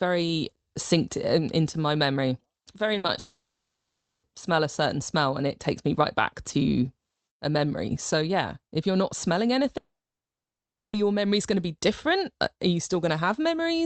very synced in, into my memory. Very much smell a certain smell and it takes me right back to a memory. So, yeah, if you're not smelling anything, your memories going to be different? Uh, are you still going to have memories?